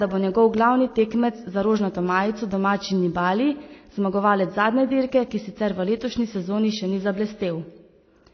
da bo njegov glavni tekmec za rožnato majico domačin Nibali, zmagovalec zadnje dirke, ki sicer v letošnji sezoni še ni zablestel.